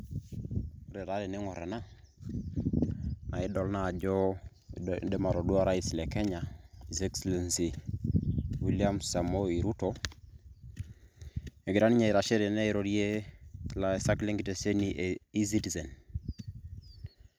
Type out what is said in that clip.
Ore taa tening'orr ena naa idol naa ajo indim atodua orais le Kenya His Excellency William Samoei Ruto, egira ninye aitashe tene airorie ilaasak lenkitesheni e Ecitizen,